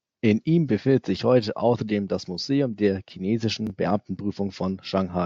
In ihm befindet sich heute außerdem das Museum der Chinesischen Beamtenprüfung von Shanghai.